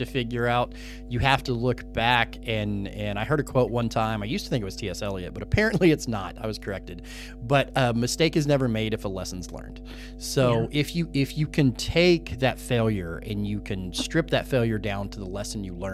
to figure out. You have to look back, and and I heard a quote one time. I used to think it was T.S. Eliot, but apparently it's not. I was corrected. But a mistake is never made if a lesson's learned. So yeah. if you if you can take that failure and you can strip that failure down to the lesson you learned,